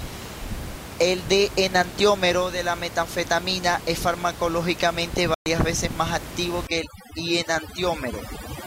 El d-enantiómero de la metanfetamina es farmacológicamente varias veces más activo que el l-enantiómero.